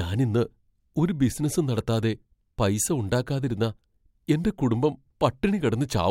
ഞാൻ ഇന്ന് ഒരു ബിസിനസ്സും നടത്താതെ പൈസ ഉണ്ടാക്കാതിരുന്നാ എന്റെ കുടുംബം പട്ടിണി കിടന്ന് ചാവും.